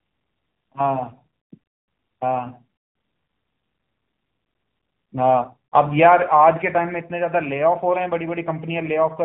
हाँ हाँ हाँ अब यार आज के टाइम में इतने ज्यादा ले ऑफ हो रहे हैं बड़ी बड़ी कंपनियां ले ऑफ कर